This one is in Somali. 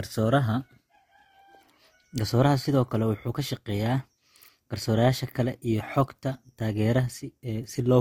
Garsooraha sidoo kale wuxuu la shaqeeyaa garsoorayaasha kale iyo kooxaha taageerada si loo hubiyo in ciyaarta ay socoto nabad iyo amni. Isku soo wada duuboo, garsooraha waa laf-dhabarta ciyaarta, isagoo xaqiijinaya in ciyaarta ay